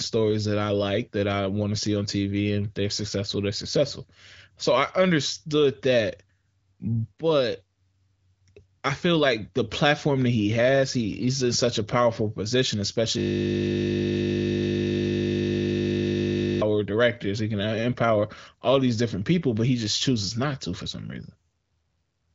stories that I like that I want to see on TV, and they're successful. They're successful. So I understood that, but I feel like the platform that he has, he, he's in such a powerful position, especially empower directors, he can empower all these different people, but he just chooses not to for some reason.